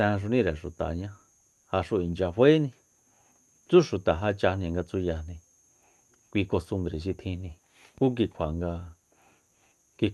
ni'asenxure xutañá jaxu inchya faéni tsú xuta jáchajni nga tsuyajni kui kostumbre xi tjinjni kikjua nga kikjua